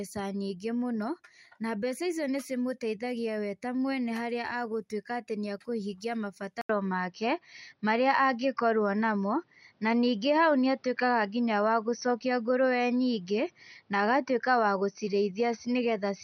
mbeca nyingĩ mũno, na m,beca icio nĩcimũteithagia we ta mwene harĩa agũtwĩka atĩ nĩakũhingia mabataro make, marĩa angĩkorwo namo, na ningĩ hau nĩatwĩkaga nginya wa gũcokia ngũrwe nyingĩ, nagatwĩka wa ci gũcirĩithia nĩgetha